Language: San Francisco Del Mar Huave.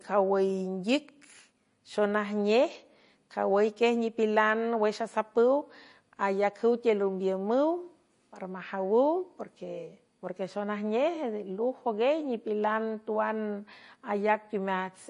micawüyinguic xonajnej cawüiquiej nipilan wüx asapüw ayacüw tiel ümbiümüw para majawüw eporque xonajnej lujoguiey nipilan tuan ayac teumeaats